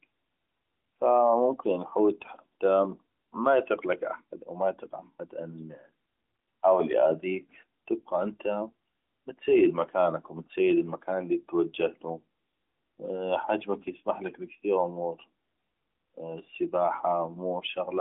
ف ممكن الحوت حته ما يطيقلك احد أو ما يطيق احد يحاول ياذيك تبقى انته متسيد مكانك أو متسيد المكان اللي تتوجهلو حجمك يسمحلك بكثيغ امور يعني السباحه امور شغلات